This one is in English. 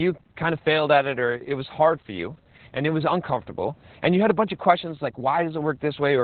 you kind of failed at it or it was hard for you and it was uncomfortable. And you had a bunch of questions like, why does it work this way? Or